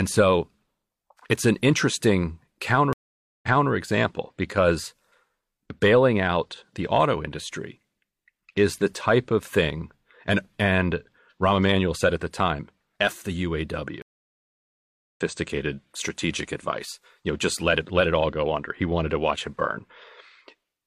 And so it's an interesting counterexample because bailing out the auto industry is the type of thing, and and Rahm Emanuel said at the time, "F the UAW." sophisticated strategic advice. You know, just let it let it all go under. He wanted to watch it burn.